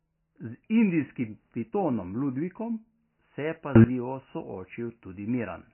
Z indijskim pitonom Ludvikom se je pazljivo soočil tudi Miran.